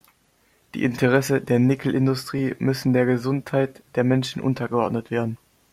Die Interessen der Nickelindustrie müssen der Gesundheit der Menschen untergeordnet werden.